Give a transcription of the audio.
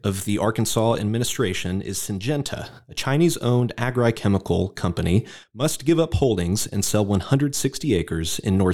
of the Arkansas administration is Syngenta, a Chinese owned agrochemical company, must give up holdings and sell 160 acres in